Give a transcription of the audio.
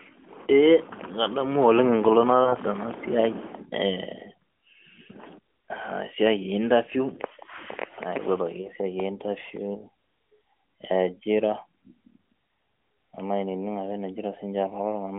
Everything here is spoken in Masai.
Eeeh kadamu ooleng ekata nataasa ena siai eeeeh esiai e interview aipotokoki esia e interview, ajira alo ainining apa enajito si ninche. Ore si ninche lelo tunganak